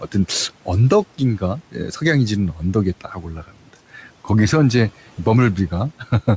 어떤 언덕인가 예, 석양이 지는 언덕에 딱 올라갑니다. 거기서 이제 버블비가